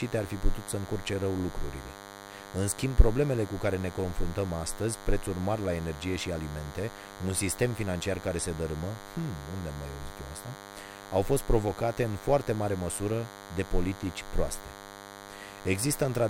ar fi putut să încurce rău lucrurile. În schimb, problemele cu care ne confruntăm astăzi, prețuri mari la energie și alimente, un sistem financiar care se dărâmă, hmm, unde am mai auzit eu asta, au fost provocate în foarte mare măsură de politici proaste. Există într-adevăr